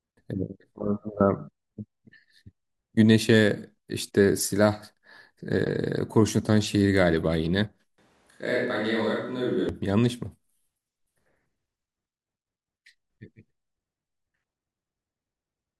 Sonrasında Güneşe işte silah e, kurşun atan şehir galiba yine. Evet ben genel olarak bunları biliyorum. Yanlış mı?